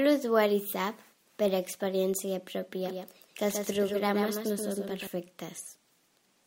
usuari sap, per experiència pròpia, que els programes no són perfectes.